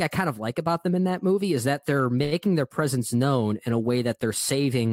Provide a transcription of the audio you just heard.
I kind of like about them in that movie is that they're making their presence known in a way that they're saving